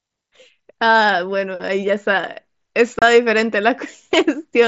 Ah, bueno, ahí ya está. Está diferente la cuestión,